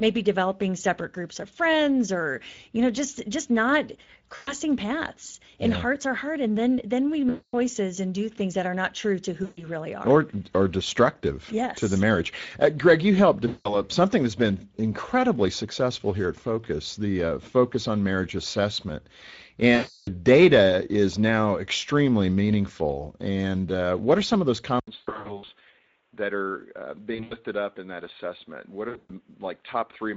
maybe developing separate groups of friends or, you know, just just not crossing paths and yeah. hearts are hard and then then we make choices and do things that are not true to who really are or or destructive yes. to the marriage uh, greg you helped develop something that's been incredibly successful here at focus the uh, focus on marriage assessment and data is now extremely meaningful. And uh, what are some of those common struggles that are uh, being lifted up in that assessment? What are the like top three